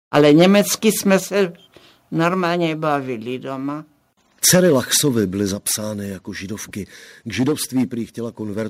ale německy jsme se normálně bavili doma. Cery Lachsovy byly zapsány jako židovky. K židovství prý chtěla konvertovat